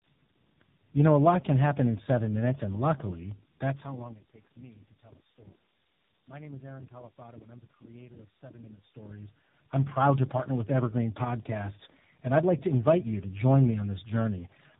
You know, a lot can happen in seven minutes, and luckily, that's how long it takes me to tell a story. My name is Aaron Califato, and I'm the creator of Seven Minute Stories. I'm proud to partner with Evergreen Podcasts, and I'd like to invite you to join me on this journey.